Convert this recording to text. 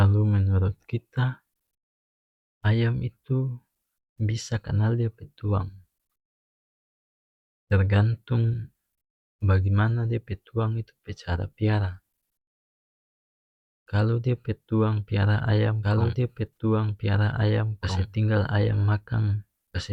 Kalu menurut kita ayam itu bisa kanal dia pe tuang tergantung bagimana dia pe tuang itu pe cara piara kalu dia pe tuang piara ayam kong kase tinggal ayam makang